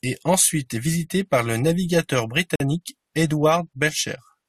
est ensuite visité le par le navigateur britannique Edward Belcher.